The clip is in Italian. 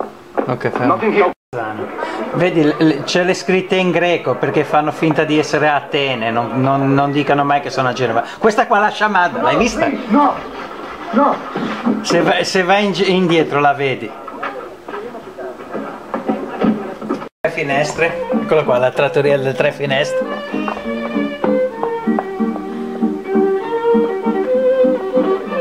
Ok, fermo. Vedi, c'è le scritte in greco perché fanno finta di essere a Atene, non, non, non dicano mai che sono a Genova. Questa qua la Shamad, l'hai vista? No! No. Se, vai, se vai in, indietro la vedi. Tre finestre, eccola qua, la trattoria delle tre finestre.